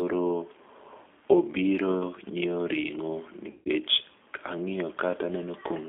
koro obiro nyiewo ring'o nikech kang'iyo ka taneno kong'aw